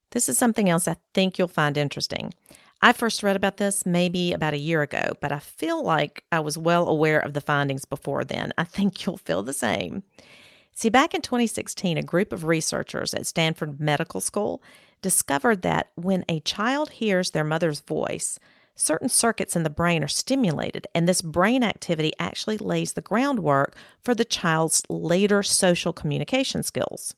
This is something else I think you'll find interesting. I first read about this maybe about a year ago, but I feel like I was well aware of the findings before then. I think you'll feel the same. See, back in 2016, a group of researchers at Stanford Medical School discovered that when a child hears their mother's voice, certain circuits in the brain are stimulated, and this brain activity actually lays the groundwork for the child's later social communication skills.